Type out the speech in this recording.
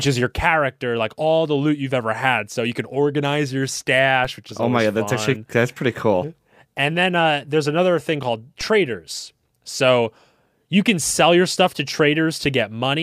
is your character, like all the loot you've ever had. So you can organize your stash, which is oh my god, that's fun. actually that's pretty cool. And then uh, there's another thing called traders. So you can sell your stuff to traders to get money,